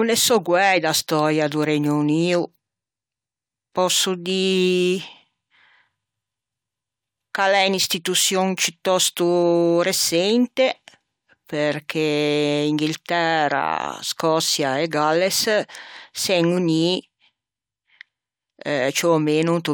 ne sò guæi da stöia do Regno Unio, posso dî ch'a l'é unn'instituçion ciutòsto reçente perché Inghiltæra Scòçia e Galles s'en unii ciù o meno into